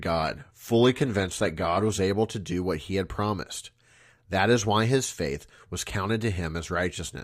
God, fully convinced that God was able to do what he had promised. That is why his faith was counted to him as righteousness.